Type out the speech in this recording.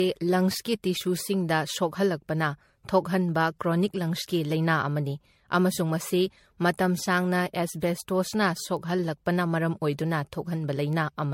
ꯂꯪꯁꯀꯤ ꯇꯤꯁꯨꯁꯤꯡꯗ ꯁꯣꯛꯍꯜꯂꯛꯄꯅ ꯊꯣꯛꯍꯟꯕ ꯀ꯭ꯔꯣꯅꯤꯛ ꯂꯪꯁꯀꯤ ꯂꯥꯢꯅꯥ ꯑꯃꯅꯤ ꯑꯃꯁꯨꯡ ꯃꯁꯤ ꯃꯇꯝ ꯁꯥꯡꯅ ꯑꯦꯁꯕꯦꯁꯇꯣꯁꯅ ꯁꯣꯛꯍꯜꯂꯛꯄꯅ ꯃꯔꯝ ꯑꯣꯏꯗꯨꯅ ꯊꯣꯛꯍꯟꯕ ꯂꯥꯢꯅꯥ